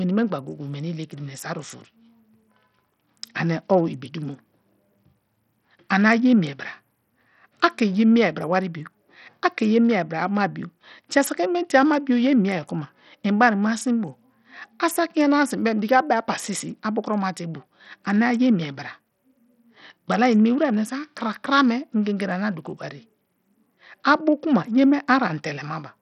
weni mengba goge-e meni lekiri mineso a ofori ane o ibi dumo. Ane aye miebra a ke ye mie bra wari bio, a ke ye miebra ama bio, jasaki ama bio ye mie kuma i bari mu a sin bo a saki yana-a so inbe-em diki a pasisi a bukruma te bo ane aye mie bra gbala inimi were mineso a krakra me ingegeri ane a dugo bare a bo kuma